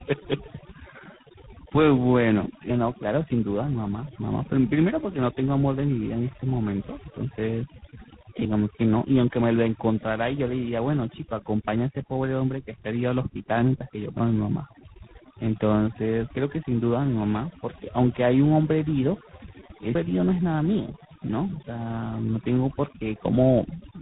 Pues bueno, eh, no, claro, sin duda, mamá, mamá. Prim- Primero porque no tengo amor de mi vida en este momento, entonces eh, digamos que no. Y aunque me lo encontrara ahí, yo le diría, bueno, chico, acompaña a ese pobre hombre que está herido al hospital mientras que yo me a mi mamá. Entonces, creo que sin duda mi mamá, porque aunque hay un hombre herido, ese herido no es nada mío, ¿no? O sea, no tengo por qué cómo